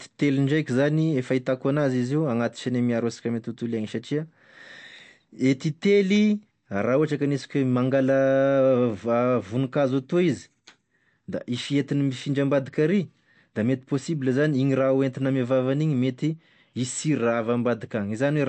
titely ndraiky zany e fahitako enazy izy io agnatisany miaro asikany ame tontolo iainana, satria e titely raha ohatry anisika hoe mangala va vonikazo etoa izy da hisyentiny mifindra ambadik'ary da mety possible zany igny raha hoentiny ame vavany igny mety hisiry raha avy ambadik'agny izany hoe